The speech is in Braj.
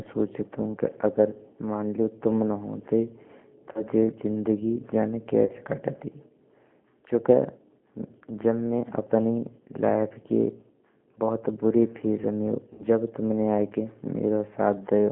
सोचन्तु अगर मन लेयो तुम ना होन्तैये, जिए जिंदगी ना जाने कैस कतती। चुंकि जब मैं अपनी लाइफ़ के बहुत भूरे फेज में हो जब तुमने आएकें मयो साथ दइयो